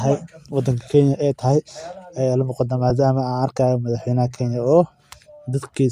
wadanka kenya in ee tahay madama madaxweynaha an arki hayo dadkana